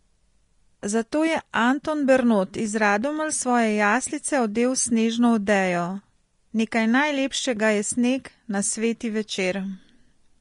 Zato je Anton Bernot iz Radomelj svoje jaslice odel s snežno odejo: "Nekaj najlepšega je sneg na Sveti večer...